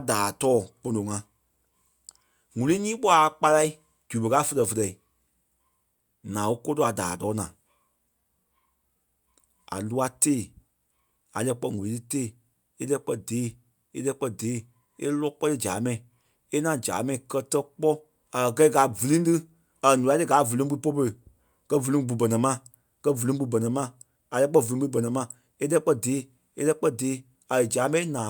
daa tɔɔ pono ŋa. ŋ̀úrui nyii kpɔ́ a kpala zu pere kaa fulɛ-fulɛɛ naa ɓe kóto a daa tɔɔ naa. A loa tée a lɛ́ɛ kpɔ́ ŋ̀úrui ti tée e lɛ́ɛ kpɔ́ dée, e lɛ́ɛ kpɔ́ dée, e lɔ́ ti zâmai e ŋaŋ zâmai kɛ́tɛ kpɔ́ a kɛ̀ kɛi ka víliŋ ti or noa ti gaa víliŋ ti po pere gɛ́ víliŋ pu banama, gɛ́ víliŋ pu banama. A lɛ́ɛ kpɔ́ víliŋ pu banama e lɛ́ɛ kpɔ́ dée. e lɛ́ɛ kpɔ́ dée a lí zâmai naa